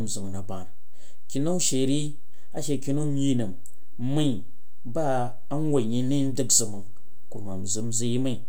nzam nrig ban keh nau she ri a she keh nau nyeh nam nmai ba nwuh nye ndang zang mang uan mam zang nzang yeh mai